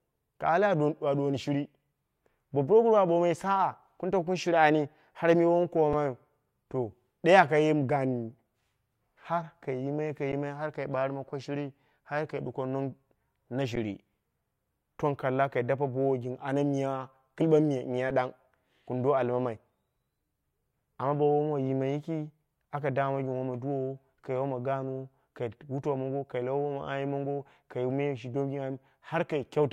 ka ali a ɗuwoni a duwoni shiri, bo puroguru a ɓomai saa kun taka kun shira ane, har miya wu komayu, to, ɗe aka ye mɨ gaani, haa, kai yimai kai yimai har kai ɓarɨma ko shirii, har kai ɗuko non na shiri, tong kalla kai dape bowo ana miya gɨlwa mi miya ɗang, wun do ali mamai, amma bo wowma yima yima yiki, aka damma gɨn woma duwowo, kai ye wutau mongo, kai can woma ayim mongo, kai me shi do gɨn ayim, har kai kyeuta